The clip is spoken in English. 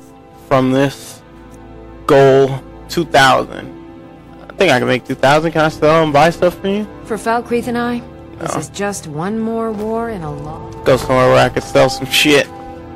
from this goal 2,000 think I can make 2,000. Can I sell and buy stuff for you? For Falkreath and I, no. this is just one more war in a long... Go somewhere where I could sell some shit.